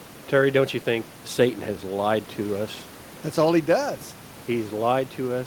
Terry, don't you think Satan has lied to us? That's all he does. He's lied to us.